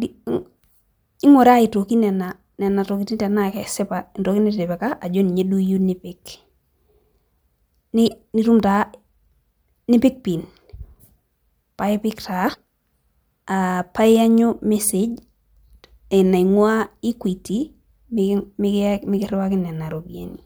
di ing'ura aitoki nena nena tokiting tenaa kesipa entoki nitipika ajo ninye duo iyieu nipik ni nitum taa nipik pin paipik taa uh paa iyanyu message enaing'ua equity miki mikiyaki mikirriwaki nena ropiyiani.